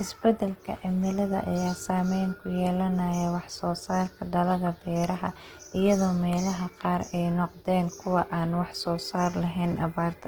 Isbadalka cimilada ayaa saameyn ku yeelanaya wax soo saarka dalagga beeraha, iyadoo meelaha qaar ay noqdeen kuwo aan wax soo saar lahayn abaarta